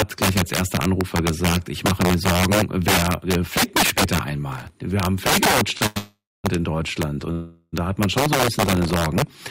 hat gleich als erster Anrufer gesagt, ich mache mir Sorgen, wer äh, pflegt mich später einmal? Wir haben Pflegenotstand in Deutschland und da hat man schon so ein bisschen seine Sorgen.